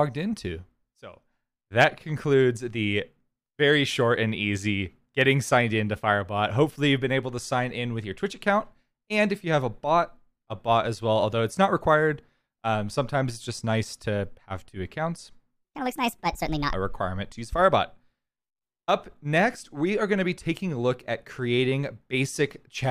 into. So that concludes the very short and easy getting signed into Firebot. Hopefully, you've been able to sign in with your Twitch account. And if you have a bot, a bot as well, although it's not required. Um, sometimes it's just nice to have two accounts. Kind of looks nice, but certainly not a requirement to use Firebot. Up next, we are going to be taking a look at creating basic